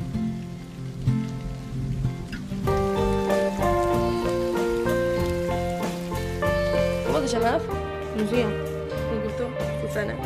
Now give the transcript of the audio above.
llamada Lucía. Me gustó. Susana.